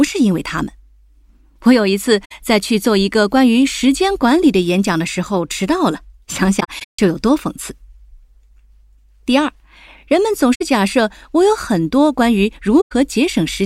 是因为他们。我有一次在去做一个关于时间管理的演讲的时候迟到了，想想就有多讽刺。第二，人们总是假设我有很多关于如何节省时